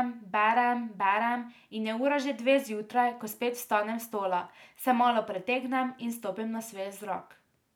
berem, berem in je ura že dve zjutraj, ko spet vstanem s stola, se malo pretegnem in stopim na svež zrak.